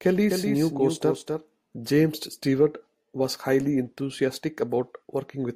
Kelly's new costar, James Stewart, was highly enthusiastic about working with